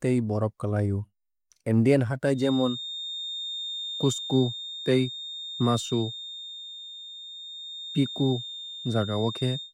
tei borof klai o. Andean hatai jemon cusco tei machu picchu jagao khe